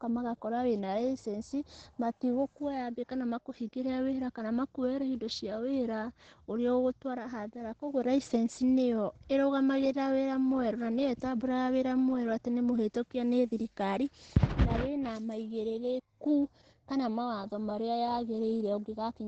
nĩgakora wĩ na license matigũkuoya mbia, kana makũhingĩre wĩra, kana makuyere indo cia wĩra, ũrĩa ũgũtwara hathara. Koguo license nĩ yo ĩrũgamagĩrĩra wĩra mwerũ na nĩyo ĩtambũraga wĩra mwerũ atĩ nĩ mũhĩtũkie nĩ thirikari na wĩna maigĩrĩrĩku kana mawatho marĩa yagĩrĩire ũngĩgakinya